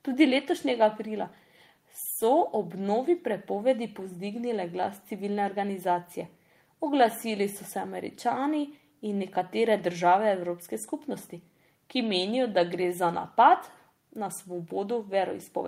Tudi letošnjega aprila so ob novi prepovedi povzdignile glas civilne organizacije, oglasili so se Američani in nekatere države Evropske skupnosti, ki menijo, da gre za napad na svobodo veroizpovedi.